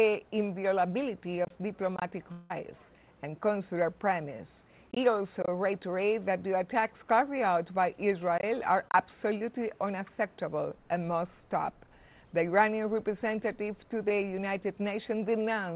the inviolability of diplomatic rights and consular premise. He also reiterated that the attacks carried out by Israel are absolutely unacceptable and must stop. The Iranian representative to the United Nations denounced